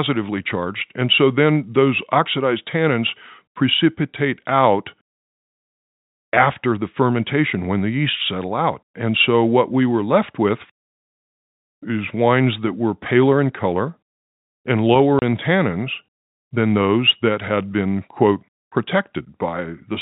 positively charged. And so then those oxidized tannins precipitate out after the fermentation when the yeast settle out. And so what we were left with is wines that were paler in color and lower in tannins than those that had been, quote, protected by the